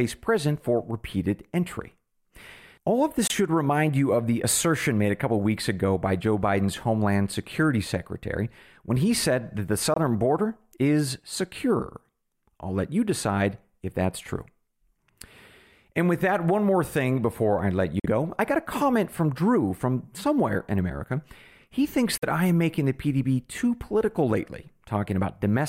face prison for repeated entry. All of this should remind you of the assertion made a couple weeks ago by Joe Biden's Homeland Security Secretary when he said that the southern border is secure. I'll let you decide if that's true. And with that, one more thing before I let you go. I got a comment from Drew from somewhere in America. He thinks that I am making the PDB too political lately, talking about domestic